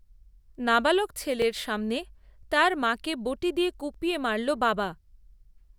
নাবালক ছেলের সামনে তার মাকে বঁটি দিয়ে কূপিয়ে মারল বাবা